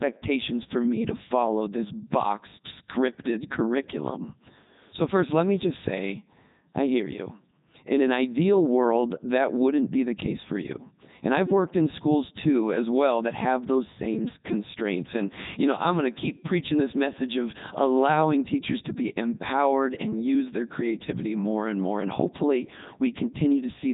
expectations for me to follow this boxed, scripted curriculum. So, first, let me just say, I hear you. In an ideal world, that wouldn't be the case for you. And I've worked in schools too, as well, that have those same constraints. And, you know, I'm going to keep preaching this message of allowing teachers to be empowered and use their creativity more and more. And hopefully we continue to see